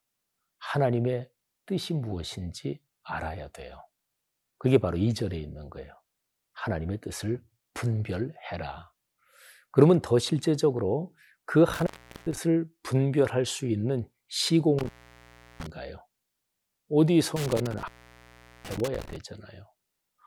하나님의 뜻이 무엇인지 알아야 돼요. 그게 바로 이절에 있는 거예요. 하나님의 뜻을 분별해라. 그러면 더 실제적으로 그 뜻을 분별할 수 있는 시공간이 어디인가요? 어디선가는 되잖아요.